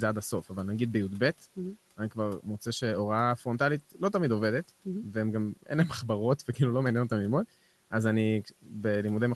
זה עד הסוף, אבל נגיד בי"ב, mm-hmm. אני כבר מוצא שהוראה פרונטלית לא תמיד עובדת, mm-hmm. והם גם, אין להם מחברות וכאילו לא מעניין אותם ללמוד, אז אני בלימודי